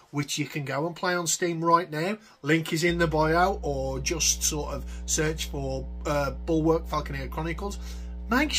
which you can go and play on Steam right now, link is in the bio, or just sort of search for uh, Bulwark Falconeer Chronicles. Make